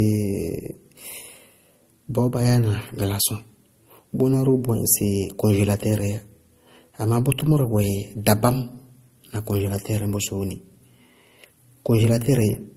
bɔɔ baa yáana glaasɔŋ bʋná ró bʋwɛ ŋsɩ kɔŋjelastɛɛrɩíyá amá bʋ tʋmʋrɛ wɛ dabáñ na kɔŋjelastɛɛrɩ ñbɔ sóóni kɔŋjelastɛɛrɩ